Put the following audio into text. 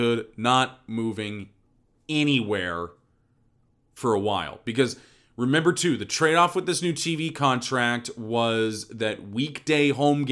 not moving anywhere for a while. Because remember, too, the trade off with this new TV contract was that weekday home